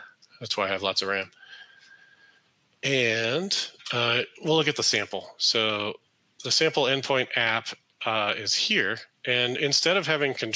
That's why I have lots of RAM. And uh, we'll look at the sample. So the sample endpoint app uh, is here. And instead of having